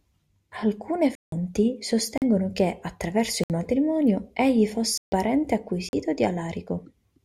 Alcune fonti sostengono che, attraverso matrimonio, egli fosse parente acquisito di Alarico.